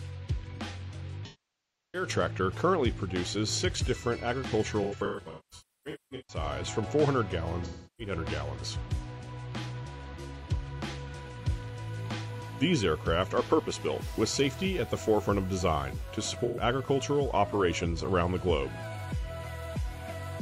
Tractor currently produces six different agricultural spray planes, ranging in size from 400 gallons 800 gallons. These aircraft are purpose-built, with safety at the forefront of design, to support agricultural operations around the globe.